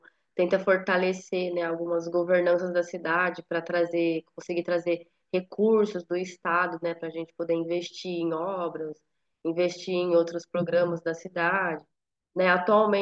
tenta fortalecer, né, algumas governanças da cidade para trazer, conseguir trazer recursos do estado, né, para a gente poder investir em obras, investir em outros programas da cidade, né. Atualmente